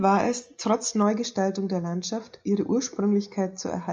war es, trotz Neugestaltung der Landschaft ihre Ursprünglichkeit zu